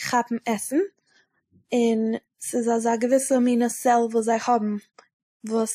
כאפן עסן, און ס'איז אזא געוויסע מינע סעל וואס זיי האבן וואס